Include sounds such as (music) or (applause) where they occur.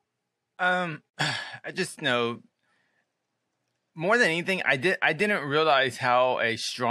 Um, (sighs) I just know more than anything, I did I didn't realize how a strong